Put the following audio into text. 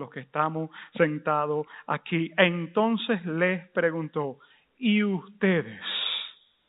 los que estamos sentados aquí. Entonces les preguntó, ¿y ustedes?